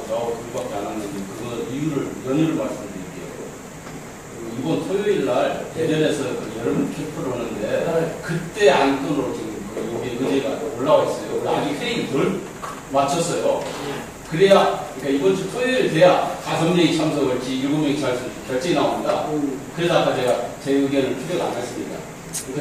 저하고 둘밖에 안 왔는데 그거 이유를 연유를 말씀드릴게요. 그 이번 토요일 날 대전에서 그 여러분 캠프를 오는데 그때 안 끊어로 지금 여기 의제가 올라와 있어요. 우리 아직 회의 덜 마쳤어요. 그래야 그러니까 이번 주 토요일 돼야 다섯 명이 참석할지 일곱 명이 참석 할지 결정이 나옵니다. 그래서 아까 제가 제 의견을 투표가 안 했습니다. 그러니까